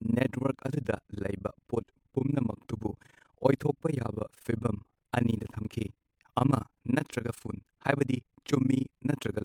network ꯑꯗꯨꯗ ꯂꯩꯕ ꯄꯣꯠ ꯄꯨꯝꯅꯃꯛꯇꯨꯕꯨ ꯑꯣꯏꯊꯣꯛꯄ ꯌꯥꯕ ꯐꯤꯚꯝ ꯑꯅꯤꯗ ꯊꯝꯈꯤ ꯑꯃ ꯅꯠꯇ꯭ꯔꯒ ꯐꯨꯟ ꯍꯥꯏꯕꯗꯤ, ꯆꯨꯝꯃꯤ ꯅꯠꯇ꯭ꯔꯒ